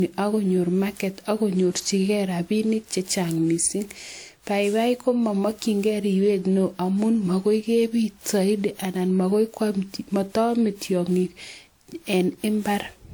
aku nyoru market akunyorjigei robinik che chang mising. paipai ko mamakchingei riywet neoo amun makoi kebit zaidi anan makoi kwam, mataame tyong'ik en imbar.